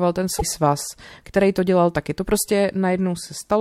ten svaz, který to dělal taky. To prostě najednou se stalo,